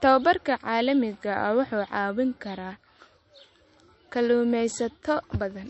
Tababarka caalamiga ah wuxuu caawin karaa kalluumaysato badan.